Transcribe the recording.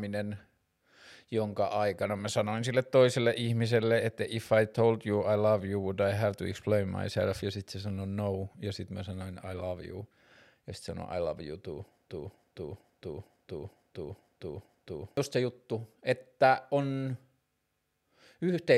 jonka aikana mä sanoin sille toiselle ihmiselle, että if I told you I love you, would I have to explain myself? Ja sitten se sanoi no, ja sitten mä sanoin I love you, ja sitten sanoi I love you too. just se juttu, että on